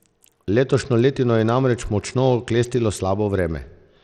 Letošnjo letino je namreč močno oklestilo slabo vreme.